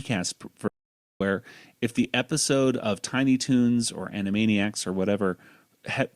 for where if the episode of Tiny Toons or Animaniacs or whatever he-